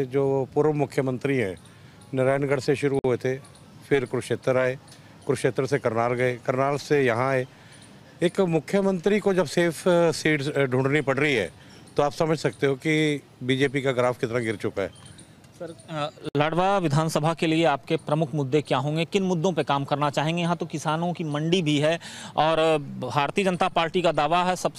जो पूर्व मुख्यमंत्री हैं नारायणगढ़ से शुरू हुए थे फिर कुरुक्षेत्र आए कुरुक्षेत्र से करनाल गए करनाल से यहाँ आए एक मुख्यमंत्री को जब सेफ सीट ढूंढनी पड़ रही है तो आप समझ सकते हो कि बीजेपी का ग्राफ कितना गिर चुका है सर लाडवा विधानसभा के लिए आपके प्रमुख मुद्दे क्या होंगे किन मुद्दों पर काम करना चाहेंगे यहाँ तो किसानों की मंडी भी है और भारतीय जनता पार्टी का दावा है सबसे